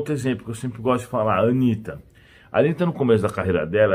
outro exemplo que eu sempre gosto de falar, Anitta. A Anitta no começo da carreira dela